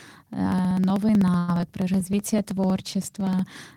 э, новый навык, про развитие творчества и